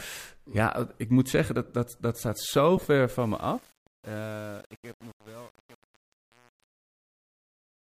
Ja, ik moet zeggen, dat, dat, dat staat zo ver van me af. Eh, ik heb nog wel, ik heb het misschien meer met af en toe dan op, op